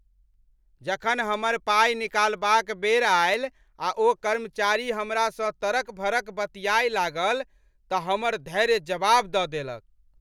जखन हमर पाइ निकालबाक बेर आयल आ ओ कर्मचारी हमरासँ तड़क भड़क बतिया लागल तँ हमर धैर्य जवाब दऽ देलक ।